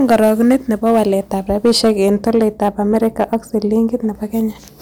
karogunet ne po waletap rabisiek eng' tolaitap amerika ak silingit ne po kenya